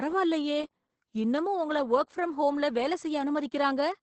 பரவாயில்லையே, இன்னமும் உங்கள ஒர்க் ஃப்ரம் ஹோம்ல வேலை செய்ய அனுமதிக்கிறாங்க!